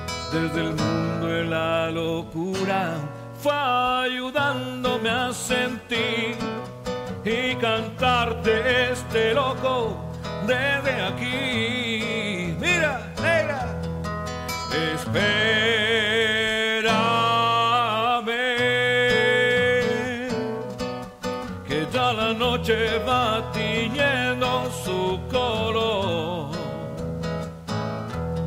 Desde el mundo en la locura fue ayudándome a sentir y cantarte este loco desde aquí. Mira, negra, espérame que ya la noche va tiñendo su color.